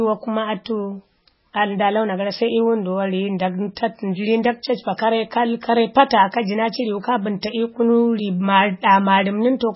kuma atu nda launa gara se ii wənduwa ri ndak jirin ndak cacpa karre pal pata kaji nari ii riwu ka bənta ii kunu ri ɗa marən nən to